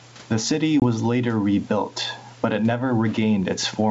The city was later rebuilt, but it never regained its former